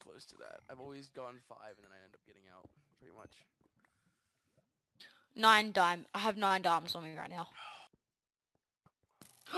close to that. I've always gone five and then I end up getting out, pretty much. Nine diamonds. I have nine diamonds on me right now.